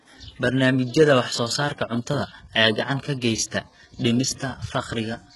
Barnaamijyada wax-soo-saarka cuntada ayaa gacan ka geysta dhimista faqriga.